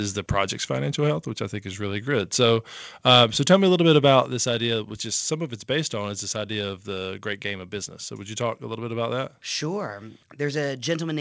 the project's financial health, which I think is really good. So, um, so tell me a little bit about this idea, which is some of it's based on, is this idea of the great game of business. So, would you talk a little bit about that? Sure. There's a gentleman